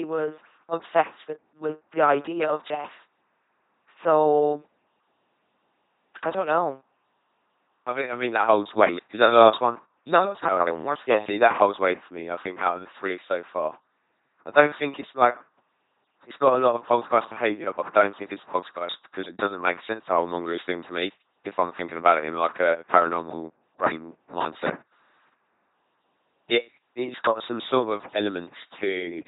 was obsessed with with the idea of Gef. So I don't know. I think I mean that holds weight. Is that the last one? No, nope, I've oh, got okay. one more to go. Yeah, see, that holds weight for me. I think out of the three so far, I don't think it's like it's got a lot of poltergeist behaviour, but I don't think it's a poltergeist because it doesn't make sense the whole mongoose thing to me. If I'm thinking about it in like a paranormal brain mindset, it it's got some sort of elements to